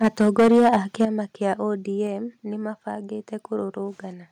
Atongoria a kĩama kĩa ODM nĩ mabangĩte kũrũrũngana